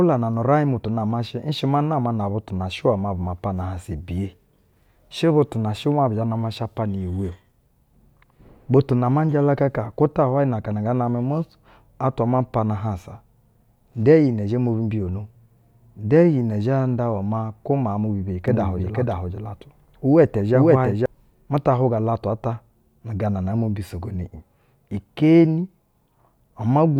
nkwulana nu uraiŋ mu tu nama shɛ, nshɛ ma nama nab utu na shɛ iwɛ maa bu ma mpana ahaŋsa biye. shɛ butu na shɛ maa, bi zhɛ na ma shapa ni-yi iwɛ o. Butu na ama jalakaka kwo ta hwayɛ na aka na nga namɛ. Mos, atwa ma mpana-ahaŋsa, nda iyi nɛ zhɛ mob u mbiyono. Nda iyi nɛ zhɛ nda iwɛ. Maa kwo miauŋ mu bu kede-ahwujɛ ulatu. Uwa tɛ zhɛ hwayɛ, mu ta hwuga ulatu ata nu gana-oo mo mbisogono iŋ. Ikeeni omo